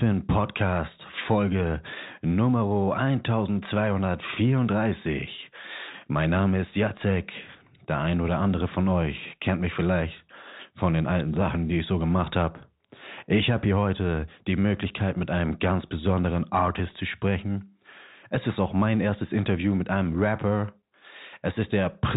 Podcast Folge Nummer 1234. Mein Name ist Jacek. Der ein oder andere von euch kennt mich vielleicht von den alten Sachen, die ich so gemacht habe. Ich habe hier heute die Möglichkeit, mit einem ganz besonderen Artist zu sprechen. Es ist auch mein erstes Interview mit einem Rapper es ist der Prinz